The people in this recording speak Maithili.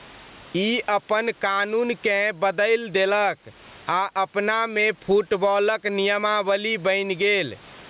ई अपन कानूनकेँ बदलि देलक आ अपनामे फुटबॉलक नियमावली बनि गेल।